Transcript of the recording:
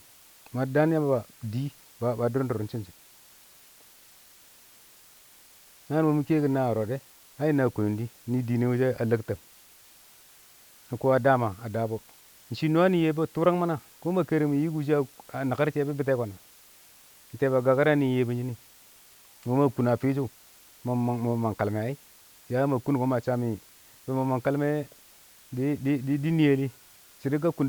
kɔn daan Yamba ya ba dʊrɪn dʊr shɪnshɪn.Naan wɪ mɪ kɛkɪn ɪng na yɔrɔ, haɪ ɪng na kʊnʊng dɪ, nɪ dɪɪn wʊshɛ a lɛktɛm, ma kɔ a da ma, a da bɔ ɪng shɪ nwa nɪ ɪng Yebu ba, tʊrang mana, kamɪ kərəng mɪn nɪ kʊ, nakɪr shɪyɛ bɪ bɪtɛ kɔ na, tʊrang mana ɪng tɛyɔ ba a nɪ ɪng Yebu shɪn nɪ, mo, ma kʊn a fɪshʊ, mɪ mang kalmɛ ai, ya ma kʊn fɔ kɔn ma shamɪ ma mang kalmɛ dɪ dɪ nɪɪ a lɪ shɪdɔ ka kʊn